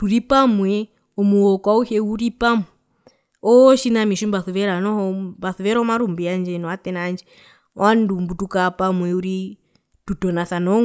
turi pamwe omuhoko auhe uri pamwe ootjina ami tjimbasuvera noho mbasuvera omarumbi yandje novatena kwandje ovandu mbutukara pamwe uriri tutonasana